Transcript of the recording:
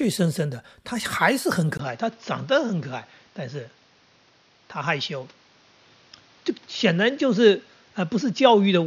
生生的，他还是很可爱，他长得很可爱，但是他害羞。这显然就是，呃，不是教育的